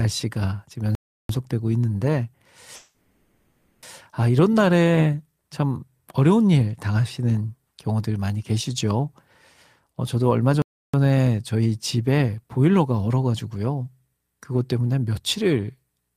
날씨가 지금 연속되고 있는데 아 이런 날에 참 어려운 일 당하시는 경우들 많이 계시죠. 어, 저도 얼마 전에 저희 집에 보일러가 얼어가지고요. 그것 때문에 며칠을